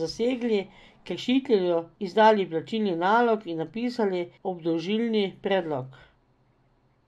zasegli, kršitelju izdali plačilni nalog in napisali obdolžilni predlog.